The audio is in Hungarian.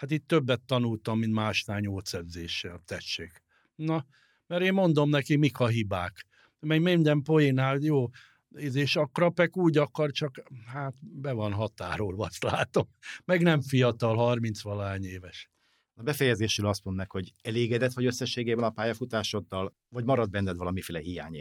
hát itt többet tanultam, mint másnál nyolc edzéssel, tessék. Na, mert én mondom neki, mik a hibák. Mert minden poénál, jó, és a Krapek úgy akar, csak hát be van határolva, azt látom. Meg nem fiatal, 30 valány éves. A befejezésül azt mondnak, hogy elégedett vagy összességében a pályafutásoddal, vagy marad benned valamiféle